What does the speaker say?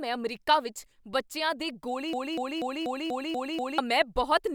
ਮੈਂ ਅਮਰੀਕਾ ਵਿੱਚ ਬੱਚਿਆਂ ਦੇ ਗੋਲੀ ਮੈਂ ਬਹੁਤ